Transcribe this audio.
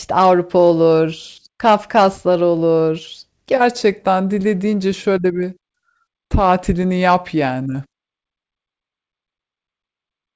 İşte Avrupa olur, Kafkaslar olur. Gerçekten dilediğince şöyle bir tatilini yap yani.